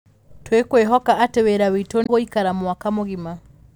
Tũkwĩhoka atĩ wĩra witũ ũgũikara mwaka mũgima".